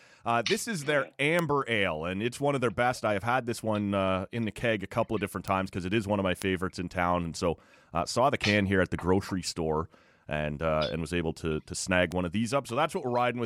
uh, this is their amber ale, and it's one of their best. I have had this one uh, in the keg a couple of different times because it is one of my favorites in town. And so uh, saw the can here at the grocery store and uh, and was able to to snag one of these up. So that's what we're riding with